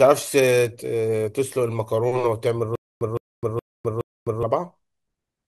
بتعرفش ت- تسلق المكرونه وتعمل رز على بعض